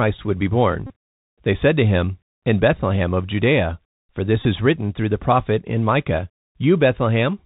Christ would be born. They said to him, In Bethlehem of Judea, for this is written through the prophet in Micah. You, Bethlehem,